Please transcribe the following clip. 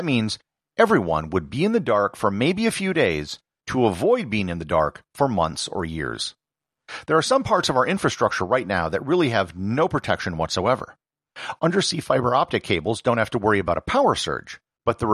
means everyone would be in the dark for maybe a few days to avoid being in the dark for months or years. There are some parts of our infrastructure right now that really have no protection whatsoever. Undersea fiber optic cables don't have to worry about a power surge, but the